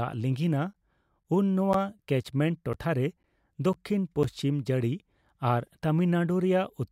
ᱫᱟᱜᱽ ᱞᱤᱸᱜᱤᱱᱼᱟ ᱩᱱ ᱱᱚᱣᱟ ᱠᱮᱪᱢᱮᱱᱴ ᱴᱚᱴᱷᱟᱨᱮ ᱫᱚᱠᱠᱷᱤᱱᱼᱯᱚᱪᱷᱤᱢ ᱡᱟᱹᱲᱤ ᱟᱨ ᱛᱟᱢᱤᱞᱱᱟᱰᱩ ᱨᱮᱭᱟᱜ